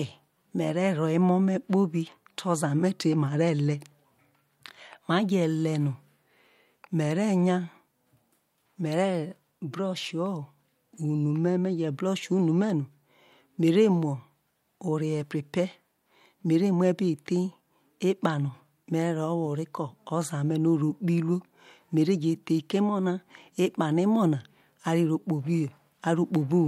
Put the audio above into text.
me re ro emo̱ me kpobi te oza me te ma ve le̱ ma je̱ le̱ no me re nya me re̱ brush unu me me je̱ brush no me re mu ore ho̱ prepare me mu e ore ho̱ ethe ekpano me re ro whore ke oza me̱ no orere kpoho iruo me re je the ke emo na ekpano emo̱ na a re kpoho̱ ore